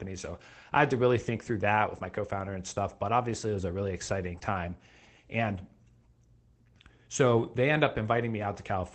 So I had to really think through that with my co founder and stuff. But obviously, it was a really exciting time. And so they end up inviting me out to